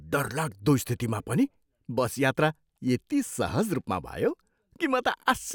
डरलाग्दो स्थितिमा पनि बस यात्रा यति सहज रूपमा भयो कि, म त